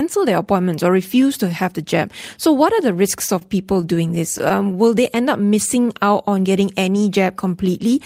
cancel their appointments or refuse to have the jab. So what are the risks of people doing this? Um, will they end up missing out on getting any jab completely?